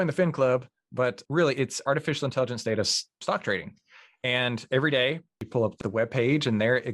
the Fin Club, but really it's artificial intelligence data stock trading. And every day you pull up the web page and there it